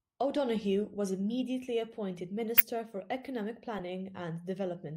O'Donoghue was immediately appointed Minister for Economic Planning and Development.